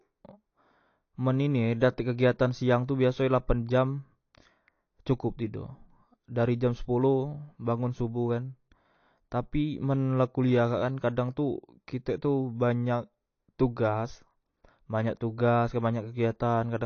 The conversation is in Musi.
men ini e dak tek kegiatan siang tu biasoe lapan jam cukop tedo dari jam sepolo bangun soboh kan tapi men la kuliah kak kan kadang tu kitek tu banyak tugas banyak tugas kan banyak kegiatan kan kadang